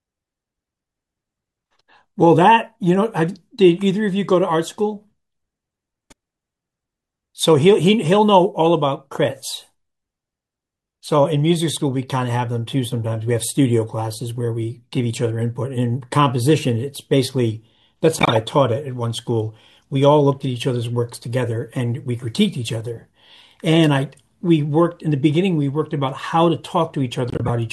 Well, that, you know, I, did either of you go to art school? So he'll he, he'll know all about crits. So in music school, we kind of have them too sometimes. We have studio classes where we give each other input. In composition, it's basically that's how I taught it at one school. We all looked at each other's works together and we critiqued each other. And I we worked in the beginning, we worked about how to talk to each other about each